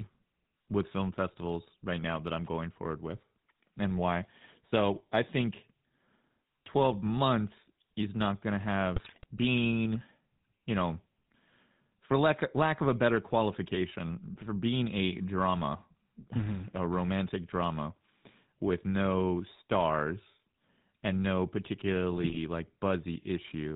with film festivals right now that I'm going forward with, and why. So I think twelve months is not going to have being, you know, for lack lack of a better qualification for being a drama, mm-hmm. a romantic drama with no stars and no particularly like buzzy issue.